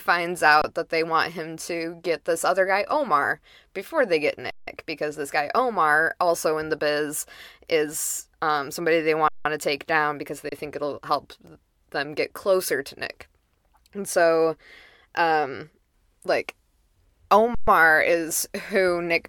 finds out that they want him to get this other guy, Omar, before they get Nick, because this guy, Omar, also in the biz, is um, somebody they want to take down because they think it'll help them get closer to Nick. And so, um, like, Omar is who Nick